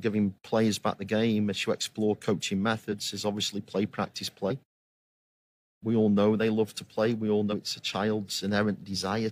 giving players back the game as you explore coaching methods is obviously play, practice, play. We all know they love to play. We all know it's a child's inherent desire